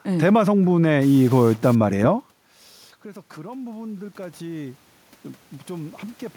네. 대마 성분의 이거였단 말이에요. 그래서 그런 부분들까지 좀 함께